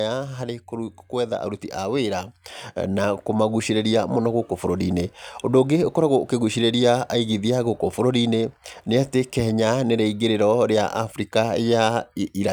maya harĩ kwetha aruti a wĩra, na kũmagucĩrĩra mũno gũkũ bũrũri-inĩ. Ũndũ ũngĩ ũkoragwo ũkĩgucĩrĩra aigithia gũkũ bũrũri-inĩ, nĩ atĩ Kenya nĩ rĩingĩrĩro rĩa Africa ya irathĩro,